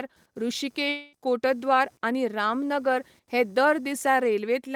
ऋषिकेश, कोटद्वार आनी रामनगर हे दर दिसा रेल्वेंतल्यान